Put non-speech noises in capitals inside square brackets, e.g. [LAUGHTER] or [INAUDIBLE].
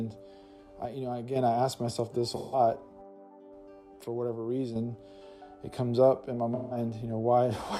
I, you know, again, I ask myself this a lot. For whatever reason, it comes up in my mind. You know, why [LAUGHS] why